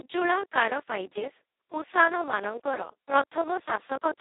କୁଜୁଳା କାଡ଼ଫାଇଜେସ୍ କୁଷାଣମାନଙ୍କର ପ୍ରଥମ ଶାସକ